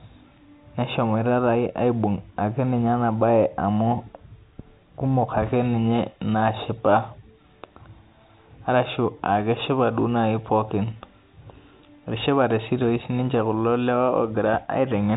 neshomoita taa aibung enabae amu kumok akeenye nashipa , etishipate sinche kulo lewa ogira aitengen